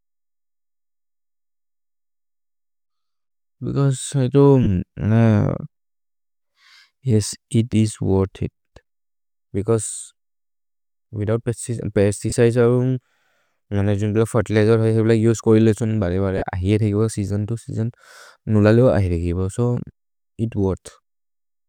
बेचौसे हेतु, yes it is worth it, because without pesticide अरु, अहेरे it was season to season to season, it worth.